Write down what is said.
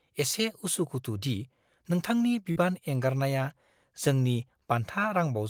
एसे उसु-खुथु दि नोंथांनि बिबान एंगारनाया जोंनि बान्था रांबावजा